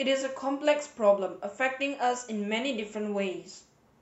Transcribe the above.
it is a complex problem affecting us in many different ways